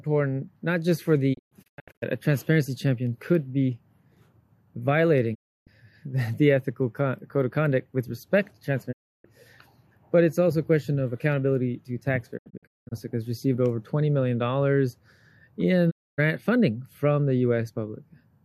important not just for the fact that a transparency champion could be violating the ethical co- code of conduct with respect to transparency, but it's also a question of accountability to taxpayer because Nosek has received over $20 million in grant funding from the U.S. public